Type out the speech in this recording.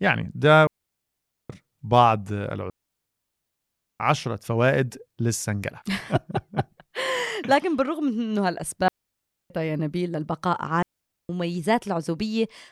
يعني ده بعض العزاب وعشرة فوائد للسنجلة لكن بالرغم من انه هالاسباب حكيتها يا نبيل للبقاء عازب مميزات العزوبيه